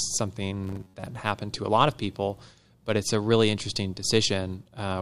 something that happened to a lot of people, but it's a really interesting decision. Uh,